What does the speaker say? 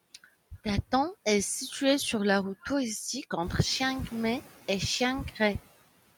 Tha Ton est situé sur la route touristique entre Chiang Mai et Chiang Rai.